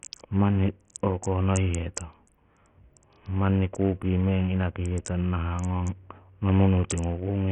manni o'ko ngoihetong manni kukii meng inakihetong naha ngong manunu tingu kuungii